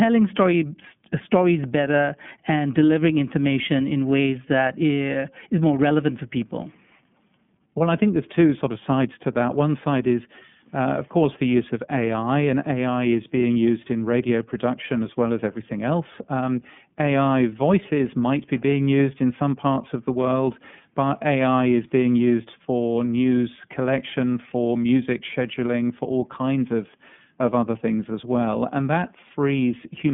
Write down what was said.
telling story, stories better and delivering information in ways that uh, is, more relevant for people? Well, I think there's two sort of sides to that. One side is uh, of course, the use of AI, and AI is being used in radio production as well as everything else. Um, AI voices might be being used in some parts of the world, but AI is being used for news collection, for music scheduling, for all kinds of of other things as well. And that frees human